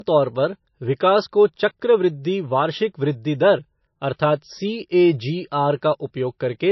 आमतौर पर, विकास को चक्रवृद्धि वार्षिक वृद्धि दर अर्थात सीएजीआर का उपयोग करके